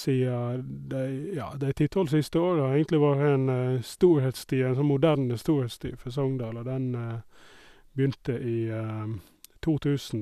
sia de ja, de ti tolv siste åra har egentlig vore en storhetstid, en sånn moderne storhetstid for Sogndal, og den begynte i to tusen,